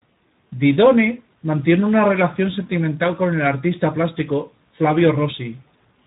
Didone mantiene una relación sentimental con el artista plástico Flavio Rossi.